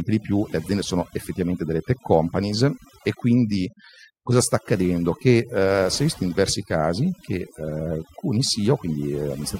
di più le aziende sono effettivamente delle tech companies e quindi cosa sta accadendo? Che eh, si è visto in diversi casi che eh, alcuni CEO, quindi eh, amministratori,